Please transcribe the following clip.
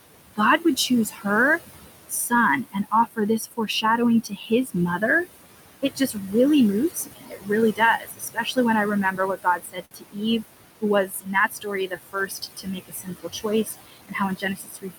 God would choose her son and offer this foreshadowing to his mother, it just really moves me. It really does, especially when I remember what God said to Eve who was in that story the first to make a sinful choice and how in Genesis 3:15